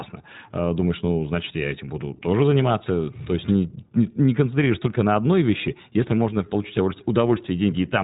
А, думаешь, ну, значит, я этим буду тоже заниматься. То есть не, не, не концентрируешь только на одной вещи. Если можно получить удовольствие, и деньги и там,